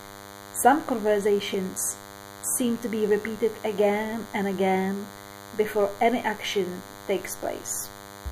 Some conversations seem to be repeated again and again, before any action takes place.